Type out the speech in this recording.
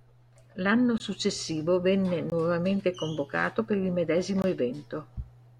L'anno successivo venne nuovamente convocato per il medesimo evento.